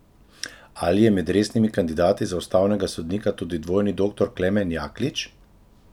Ali je med resnimi kandidati za ustavnega sodnika tudi dvojni doktor Klemen Jaklič?